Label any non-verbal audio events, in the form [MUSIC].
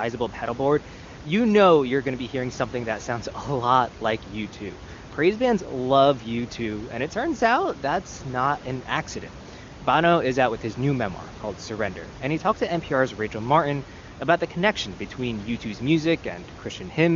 sizable pedal board, you know you're going to be hearing something that sounds [LAUGHS] a lot like U2. Praise bands love U2, and it turns out that's not an accident. Bono is out with his new memoir called Surrender, and he talked to NPR's Rachel Martin about the connection between U2's music and Christian hymns,